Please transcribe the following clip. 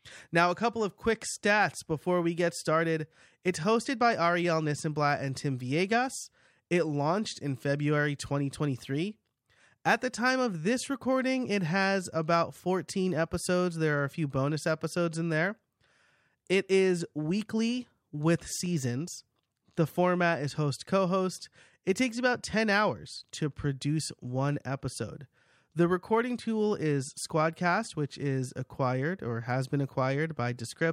Now, a couple of quick stats before we get started. It's hosted by Arielle Nissenblatt and Tim Villegas. It launched in February 2023. At the time of this recording, it has about 14 episodes. There are a few bonus episodes in there. It is weekly with seasons. The format is host co host. It takes about 10 hours to produce one episode. The recording tool is Squadcast, which is acquired or has been acquired by Descript.